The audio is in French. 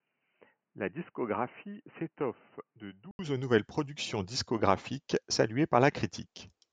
La discographie s’étoffe de douze nouvelles productions discographiques saluées par la critique.